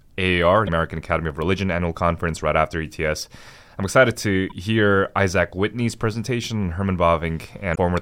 AAR, American Academy of Religion annual conference right after ETS. I'm excited to hear Isaac Whitney's presentation, Herman Bavinck, and Reform